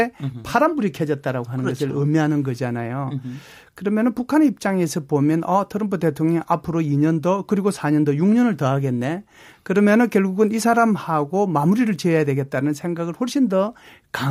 음. 음. 음. 파란불이 켜졌다라고 하는 그렇죠. 것을 의미하는 거잖아요. 음. 음. 그러면 북한의 입장에서 보면 어 트럼프 대통령 앞으로 2년 더 그리고 4년 더 6년을 더 하겠네. 그러면은 결국은 이 사람하고 마무리를 지어야 되겠다는 생각을 훨씬 더